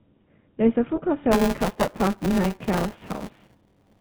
there is a food court selling Custard Puff behind Kya's house